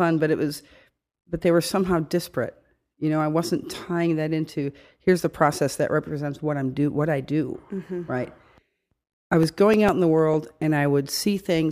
fun, but it was but they were somehow disparate. You know, I wasn't tying that into here's the process that represents what I'm do what I do, mm-hmm. right? I was going out in the world and I would see things